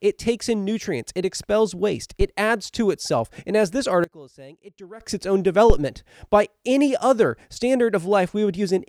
It takes in nutrients, it expels waste, it adds to itself. And as this article is saying, it directs its own development. By any other standard of life we would use in